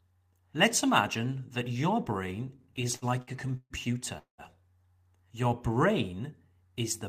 Let's imagine that your brain is like a computer. Your brain is the